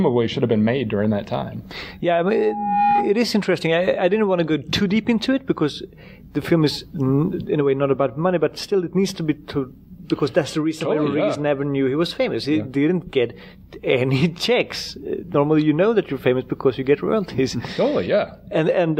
should have been made during that time? Yeah, it is interesting. I, I didn't want to go too deep into it because the film is, in a way, not about money, but still, it needs to be to because that's the reason oh, why Rodriguez yeah. never knew he was famous. He yeah. didn't get any checks. Normally, you know that you're famous because you get royalties. Oh, yeah. And and